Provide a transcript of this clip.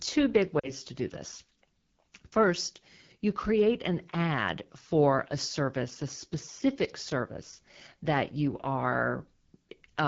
two big ways to do this. First, you create an ad for a service, a specific service that you are uh,